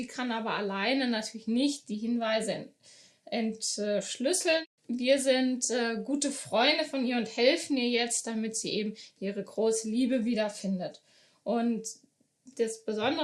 kann aber alleine natürlich nicht die Hinweise entschlüsseln. Wir sind äh, gute Freunde von ihr und helfen ihr jetzt, damit sie eben ihre große Liebe wiederfindet. Und das Besondere,